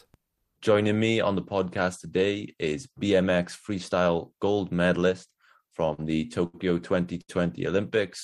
Joining me on the podcast today is BMX freestyle gold medalist from the Tokyo 2020 Olympics,